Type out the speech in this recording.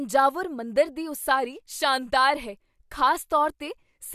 ਤੰਜਾਵੁਰ ਮੰਦਰ ਦੀ ਉਸਾਰੀ ਸ਼ਾਨਦਾਰ ਹੈ, ਖ਼ਾਸ ਤੌਰ 'ਤੇ